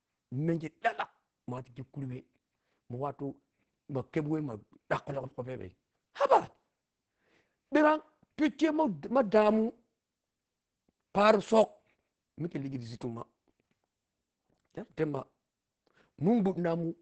menge dhalak mawatu khikurbe ma watu makebiwah m dhkulo khiphebe haba bhiran pekhe ma dhmun perisun mikheligi risi tumma dahnitepma mingudhinamun